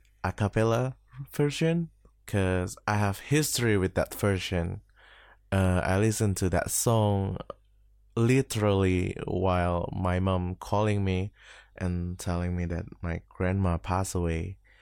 a cappella version because I have history with that version. Uh, I listened to that song literally while my mom calling me and telling me that my grandma passed away.